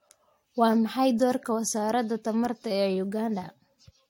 Waa maxay doorka wasaaradda tamarta ee Uganda?